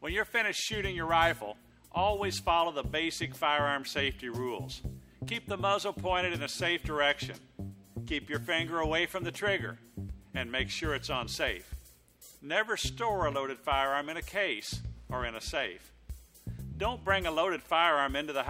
When you're finished shooting your rifle, always follow the basic firearm safety rules. Keep the muzzle pointed in a safe direction. Keep your finger away from the trigger and make sure it's on safe. Never store a loaded firearm in a case or in a safe. Don't bring a loaded firearm into the